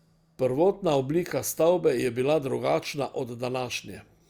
Prvotna oblika stavbe je bila drugačna od današnje.